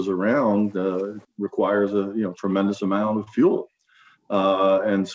around uh, requires a you know tremendous amount of fuel. Uh, and